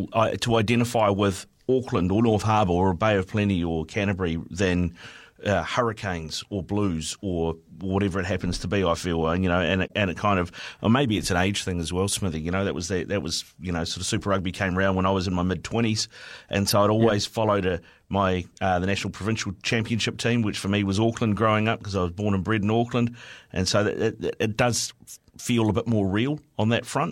uh, to identify with Auckland or North Harbour or Bay of Plenty or Canterbury than uh, hurricanes or blues or whatever it happens to be. I feel uh, you know, and it, and it kind of, or uh, maybe it's an age thing as well, Smithy. You know, that was the, that was you know, sort of Super Rugby came round when I was in my mid twenties, and so I'd always yeah. followed a, uh, my uh, the national provincial championship team, which for me was Auckland growing up because I was born and bred in Auckland, and so it, it does feel a bit more real on that front.